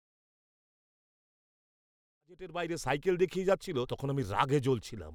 যখন সাইকেল বিক্রেতা আমাকে সমানে আমার বাজেটের বাইরে সাইকেল দেখিয়ে যাচ্ছিল, তখন আমি রাগে জ্বলছিলাম।